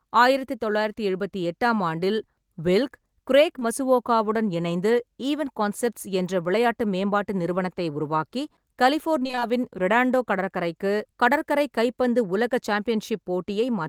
ஆயிரத்து தொள்ளாயிரத்து எழுபத்தெட்டாம் ஆண்டில், வில்க், கிரேக் மசுவோகாவுடன் இணைந்து ஈவென்ட் கான்செப்ட்ஸ் என்ற விளையாட்டு மேம்பாட்டு நிறுவனத்தை உருவாக்கி, கலிபோர்னியாவின் ரெடாண்டோ கடற்கரைக்கு கடற்கரை கைப்பந்து உலக சாம்பியன்ஷிப் போட்டியை